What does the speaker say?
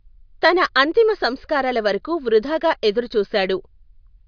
తన అంతిమ సంస్కారాల వరకు వృధాగా ఎదురుచూశాడు.